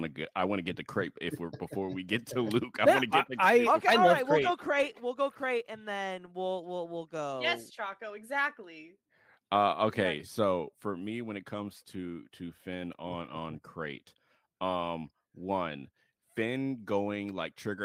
to get. I want to get to Crait if we're before we get to Luke. I want to get. the I, I okay. I all right, we'll go Crait. We'll go Crait, and then we'll we'll we'll go. Yes, Chaco. Exactly. Uh, okay, right. so for me, when it comes to to Finn on on Crait, um, one. Finn going like trigger